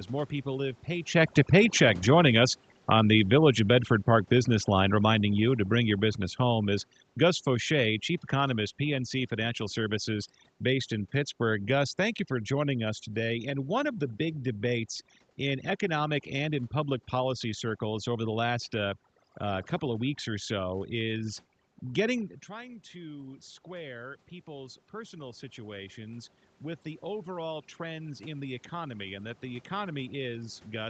as more people live paycheck to paycheck. Joining us on the Village of Bedford Park business line, reminding you to bring your business home, is Gus Faucher, Chief Economist, PNC Financial Services, based in Pittsburgh. Gus, thank you for joining us today. And one of the big debates in economic and in public policy circles over the last last uh, uh, couple of weeks or so is getting trying to square people's personal situations with the overall trends in the economy and that the economy is gus i